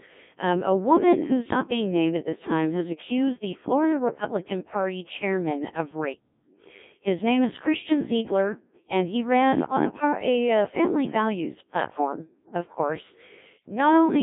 Um, a woman who's not being named at this time has accused the Florida Republican Party chairman of rape. His name is Christian Ziegler, and he ran on a, par- a uh, family values platform, of course. Not only